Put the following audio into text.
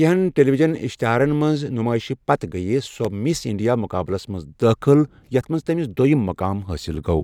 واریاہن television اِشتِہارن منٛز نُمٲیشہِ پتہٕ گٔیہ سۄ مِس انڈیا مقابلس منٛز دٲخل یتھ منٛز تٔمِس دوٚیم مقام حٲصل گوٚو۔